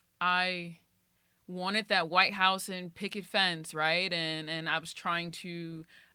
I wanted that White House and picket fence, right? And and I was trying to